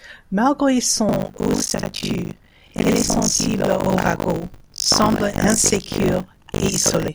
Malgré son haut statut, elle est sensible aux ragots, semble insécure et isolée.